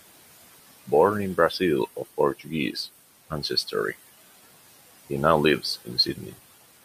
Born in Brazil of Portuguese ancestry, he now lives in Sydney.